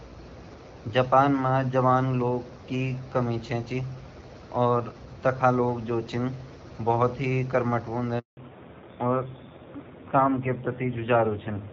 उ उन्से शिक्षा लयन कि हमुन भी ईनि बन उनारी उम्र भोत ज़्यादा लम्बी वोन्दि अर वखि सूर्य भगवान सबसे पहली दर्शन जापान मा वोन, ऊ सूर्य भगवान् ते बहुत ही मानन।